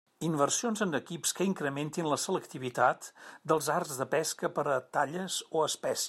Inversions en equips que incrementin la selectivitat dels arts de pesca per talles o espècies.